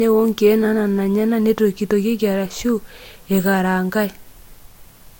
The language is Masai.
wonkiek naanana enyanak neitokitokieki arashu eikarangae.